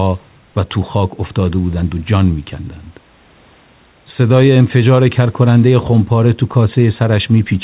ها و تو خاک افتاده بودند و جان میکندند. صدای انفجار کرکننده خمپاره تو کاسه سرش میپیچید